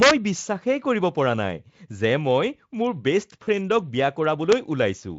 মই বিশ্বাসেই কৰিব পৰা নাই যে মই মোৰ বেষ্ট ফ্ৰেণ্ডক বিয়া কৰাবলৈ ওলাইছো